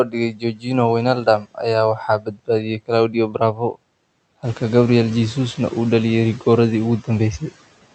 dhigay Georginio Wijnaldum ayaa waxaa badbaadiyay Claudio Bravo halka Gabriel Jesus uu dhaliyay rigooradii ugu dambeysay.